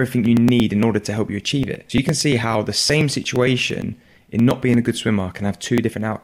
everything you need in order to help you achieve it. So you can see how the same situation in not being a good swimmer can have two different